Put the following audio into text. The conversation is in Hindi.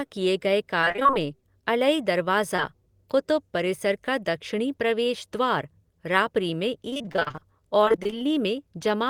किए गए कार्यों में अलई दरवाज़ा, क़ुतुब परिसर का दक्षिणी प्रवेश द्वार, रापरी में ईदगाह और दिल्ली में जमात